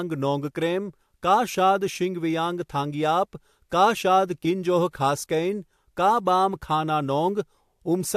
Nongkrem', 'Ka Shad Shingwiang Thangiap', 'Ka Shad Kynjoh Khaskain', 'Ka Bam Khana Nong',